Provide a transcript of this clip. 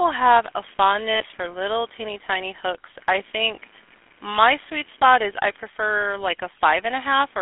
have a fondness for little teeny tiny hooks. I think my sweet spot is I prefer like a five and a half or